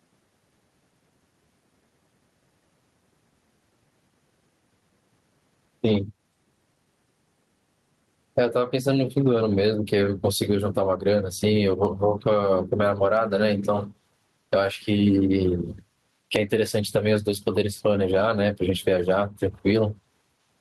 Sim. É, Eu tava pensando no fim do ano mesmo, que eu consigo juntar uma grana, assim, eu vou, vou com a, com a minha namorada, né? Então, eu acho que que é interessante também os dois poderem se planejar, né? Pra gente viajar tranquilo.